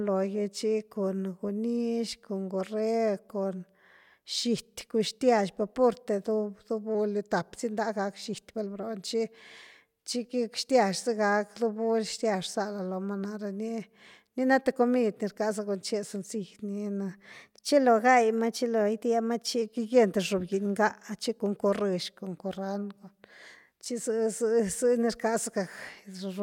logy chi cuan gunish cuan gureg cun xity cun xtiash per purte dubulni tap sinda’ gakny xity val broo’ny, chiqui xtiash z>igaa’ dubul xtiash rsalda looma nare ni-ni na thy comid ni rkaza gunchea sencilli’ ni na, chi lo gaaima chi lo gydiema’ chiqui gyeni’ thy shob>gyni’ ngaa’ chi cun currysh cun currand cun chi ze-ze-ze nirkazaa’ cka